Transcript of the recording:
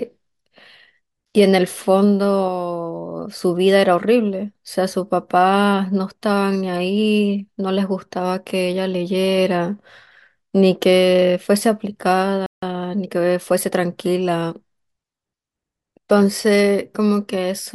y en el fondo su vida era horrible. O sea, sus papás no estaban ni ahí, no les gustaba que ella leyera, ni que fuese aplicada, ni que fuese tranquila. Entonces, como que